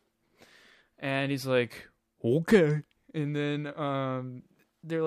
And he's like, "Okay." And then um, they're